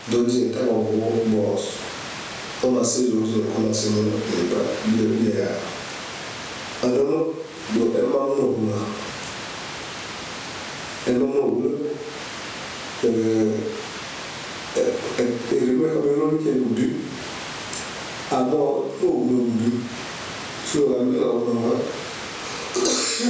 dóźietaboḃuɦu buloos ómaseju óźikumasinie buloos ádoma emaŋ máɦula éremexameelonikia buduñ amooġo mahuen buduñ mósimo kamieŋa